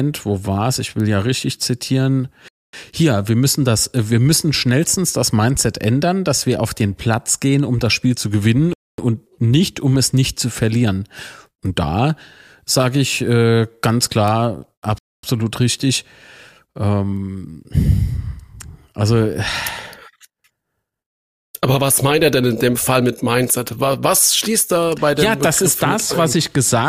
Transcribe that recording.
wo war's? Ich will ja richtig zitieren. Hier, wir müssen das, wir müssen schnellstens das Mindset ändern, dass wir auf den Platz gehen, um das Spiel zu gewinnen und nicht, um es nicht zu verlieren. Und da sage ich äh, ganz klar, absolut richtig. Ähm, also äh, aber was meint er denn in dem Fall mit Mindset? Was schließt da bei der? Ja, das ist das, was ich gesagt